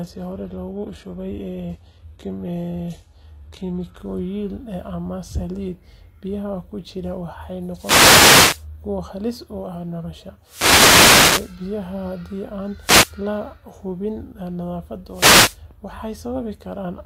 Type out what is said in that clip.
hore logu shube kemikoyin aa biya kujiro waxee noqon karan kuwa halis u ah nolasha sithokale biyaha nadhafaada waxee sawabi karan